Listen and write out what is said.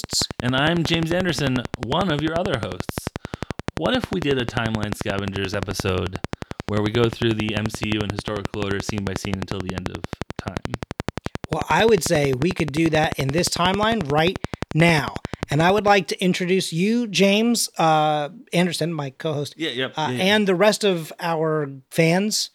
hosts. And I'm James Anderson, one of your other hosts. What if we did a Timeline Scavengers episode where we go through the MCU in historical order, scene by scene, until the end of time? Well, I would say we could do that in this timeline right now. And I would like to introduce you, James uh, Anderson, my co host, yeah, yep, uh, yeah, yeah, and the rest of our fans